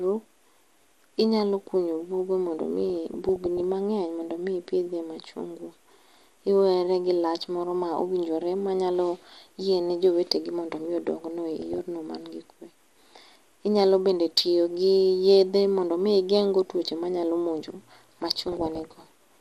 inyalo kunyo bugni mang'eny mondo mi ipidhie machungwa. Iwere gi lach moro ma owinjore manyalo yiene jowetegi mondo mi odongno e yorno man gi kwe. Inyalo bende tiyo gi yedhe mondomi igeng'go tuoche manyalo monjo machungwa ni go.